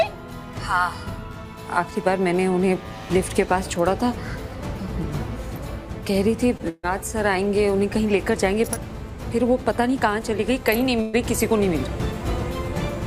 गई हाँ आखिरी बार मैंने उन्हें लिफ्ट के पास छोड़ा था कह रही थी रात सर आएंगे उन्हें कहीं लेकर जाएंगे पर फिर वो पता नहीं कहाँ चली गई कहीं नहीं मिल रही किसी को नहीं मिल रही